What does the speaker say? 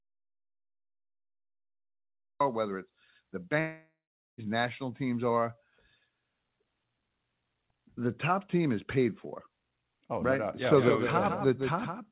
whether it's the Bandits, these national teams are, the top team is paid for. Oh, right. No yeah, so the top done. Um the top